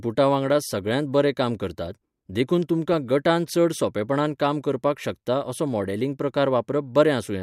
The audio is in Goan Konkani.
इनपुटा वांगडा सगळ्यांत बरे काम करतात, देखून तुमकां गटान चड सोंपेंपणान काम करपाक शकता असो मॉडेलिंग प्रकार वापरप बरे आसूं येता.